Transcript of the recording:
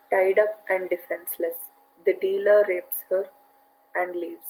Tied up and defenseless, the dealer rapes her and leaves.